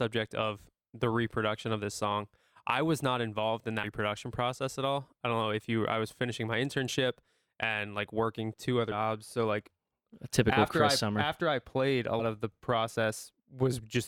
subject of the reproduction of this song. I was not involved in that reproduction process at all. I don't know if you. I was finishing my internship and like working two other jobs. So like a typical after I, summer. After I played, a of the process was just